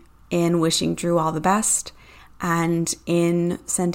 in wishing Drew all the best and in sending